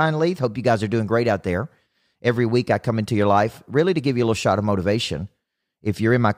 Ryan Leith, hope you guys are doing great out there. Every week I come into your life really to give you a little shot of motivation. If you're in my